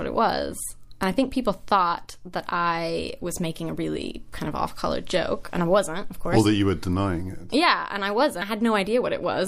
what it was. And I think people thought that I was making a really kind of off color joke. And I wasn't, of course. Or that you were denying it. Yeah, and I wasn't. had no idea what it was.